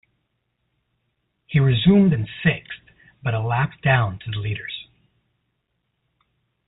He resumed in sixth but a lap down to the leaders.